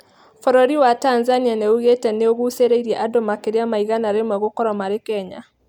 Bũrũri wa Tanzania nĩugĩte nĩ ũgucirĩirie andũmakĩria ma igana rĩmwe gũkorwo marĩ akenya.